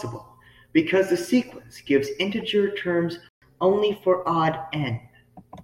possible because the sequence gives integer terms "only for odd n".